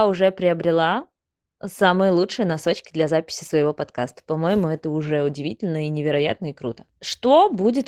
уже приобрела самые лучшие носочки для записи своего подкаста. По-моему, это уже удивительно и невероятно и круто. Что будет